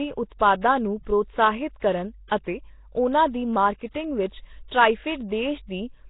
ਉਤਪਾਦਾਂ ਨੂੰ ਪ੍ਰੋਤਸਾਹਿਤ ਕਰਨ ਅਤੇ ਉਨ੍ਹਾਂ ਦੀ ਮਾਰਕੀਟਿੰਗ ਵਿੱਚ ਟ੍ਰਇਫੇਡ ਦੇਸ਼ ਦੀ